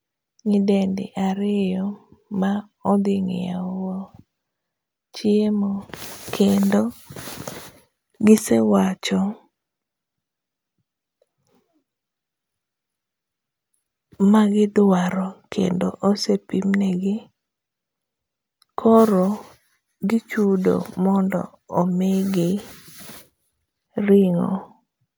nyidendi ariyo ma odhi nyiewo chiemo kendo gisewacho magidwaro kendo osepimnegi koro gichudo mondo omigi ringó